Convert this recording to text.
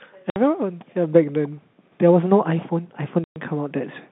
everyone w~ ya back then there was no iPhone iPhone didn't come out that s~